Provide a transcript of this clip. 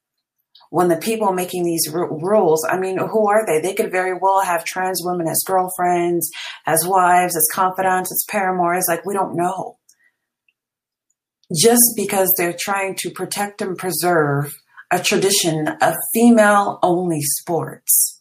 When the people making these rules, I mean, who are they? They could very well have trans women as girlfriends, as wives, as confidants, as paramours. Like, we don't know. Just because they're trying to protect and preserve a tradition of female only sports